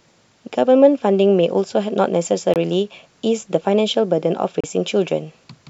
government funding may also not necessarily ease the financial burden of raising children